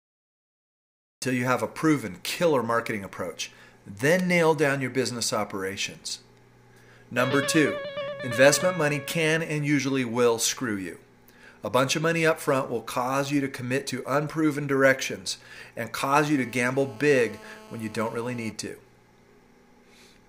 until you have a proven killer marketing approach. Then nail down your business operations. Number two, investment money can and usually will screw you. A bunch of money up front will cause you to commit to unproven directions and cause you to gamble big when you don't really need to.